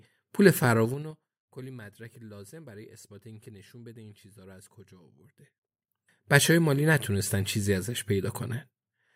پول فراوون و کلی مدرک لازم برای اثبات اینکه نشون بده این چیزها رو از کجا آورده. بچه های مالی نتونستن چیزی ازش پیدا کنن.